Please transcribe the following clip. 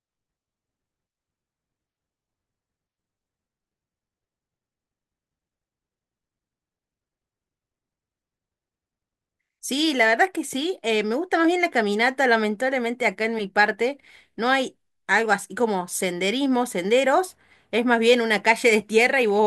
Sí, la verdad es que sí. eh, me gusta más bien la caminata. Lamentablemente acá en mi parte no hay algo así como senderismo, senderos. Es más bien una calle de tierra y vos